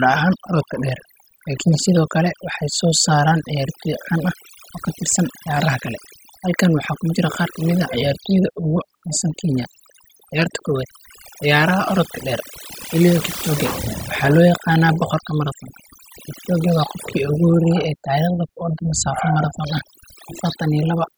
ahan orodka de lkn sithi o kale wxay so saran ciyartoy can ah o karirsan ciyaraha kale, halkan wxa kujira qar kamida ah ciyartoda o gu cansan Kenya ciyarta kowad ciyaraha orodka der Liwe kipchoke wxa loyaqana boqorka maradon kipchogewa qofki o gu horeye tage safi maradon ah afartan iyo lawa